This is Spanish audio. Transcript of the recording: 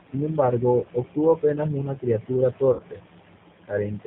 Sin embargo, obtuvo apenas una criatura torpe, carente